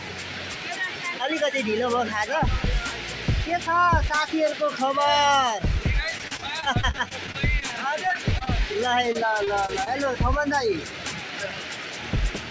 अलिकति ढिलो भयो खाजा के छ साथीहरूको खबर ल ल ल ल हेलो थमन दाई